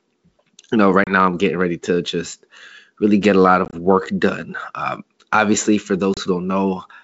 you know right now I'm getting ready to just really get a lot of work done um, obviously for those who don't know